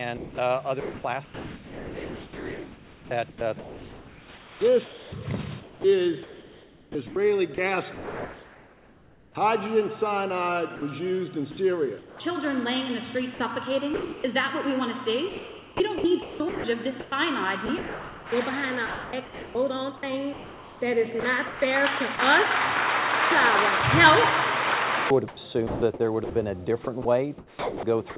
and uh, other plastics in the industries that, uh, that we serve. This is an Israeli gas mask. Hydrogen cyanide was used in Syria. Children laying in the street suffocating? Is that what we want to see? We don't need storage of this cyanide near us. Go behind our back and vote on things that is not fair to us. I would have assumed that there would have been a different way to, to go through